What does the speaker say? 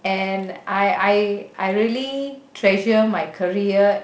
and I I I really treasure my career